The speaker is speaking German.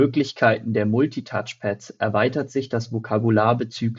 Möglichkeiten der Multi-Touchpads erweitert sich das Vokabular bzgl.